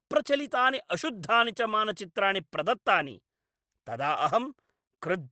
अप्रचलितानि अशुद्धानि च मानचित्राणि प्रदत्तानि तदा अहं क्रुद्धः